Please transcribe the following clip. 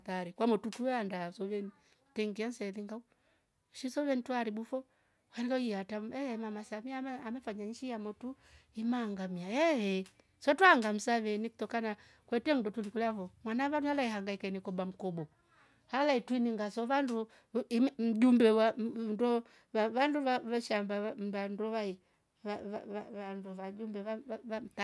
atare kwa mortu tuyaanda usoveni tengia nselinga hoo shizo nwele ntua aribu foo hando hia artam ehh mwamwa saa miama amefanya nchi ya motu inaangamia ehh ehh sotwa ngamsave niktoka na kwete ndutu tulokulavo mwana vavyale ehh hangaika inikoba nkobo hale itwini ngasova ndu mwoo iime mjumbe wa mhh mmh mnduo wavanzuva veshamba va- va'mndandova yee na va- va- va- va- vanduva jumbu va- va- va- va- vamtaa